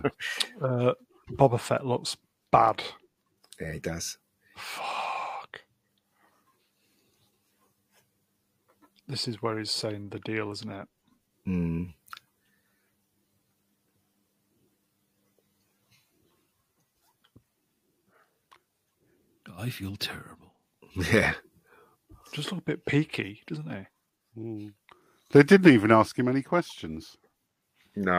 uh, Boba Fett looks bad. Yeah, he does. Fuck. This is where he's saying the deal, isn't it? Hmm. I feel terrible. Yeah. Just look a bit peaky, doesn't he? Mm. They didn't even ask him any questions. No.